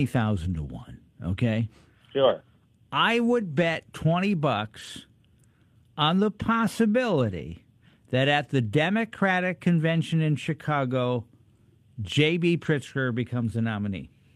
20,000 to 1, okay? Sure. I would bet 20 bucks on the possibility that at the Democratic convention in Chicago, J.B. Pritzker becomes the nominee.